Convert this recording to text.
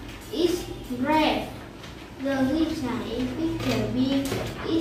is red. The guitar picture B is